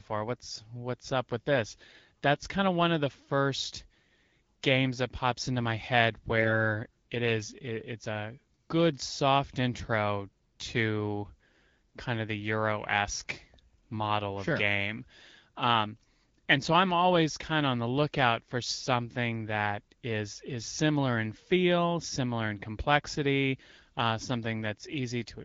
before. What's what's up with this?" That's kind of one of the first games that pops into my head where it is it, it's a good soft intro to kind of the Euro esque model of sure. game. Um, and so I'm always kind of on the lookout for something that is is similar in feel, similar in complexity, uh, something that's easy to